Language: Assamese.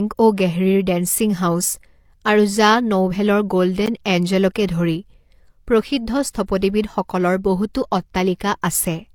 অ গেহৰীৰ ডেন্সিং হাউছ আৰু জ্যাঁ নউভেলৰ গ'ল্ডেন এঞ্জেলকে ধৰি প্ৰসিদ্ধ স্থপতিবিদসকলৰ বহুতো অট্টালিকা আছে।